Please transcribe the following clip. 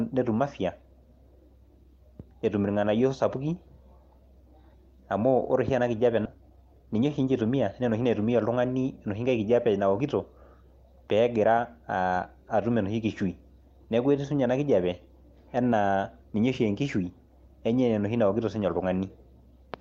netum afya, etum irng'anayio sapukin, amu ore oshi ena kijape ninye oshi nche itumia naa enoshi naitumia oltung'ani enoshi nkae kijape naokito peegira aa atum enoshi kishui, Neeku etiu siinye ena kijape enaa ninye oshi enkishui enye enaa enoshi nawokito siinye oltung'ani.